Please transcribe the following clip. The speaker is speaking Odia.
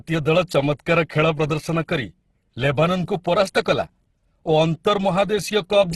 ଦଳ ଚମତ୍କାର ଖେଳ ପ୍ରଦର୍ଶନ କରି ଲେବାନନକୁ ପରାସ୍ତ କଲା ଓ ଆନ୍ତର୍ମହାଦେଶୀୟ କପ୍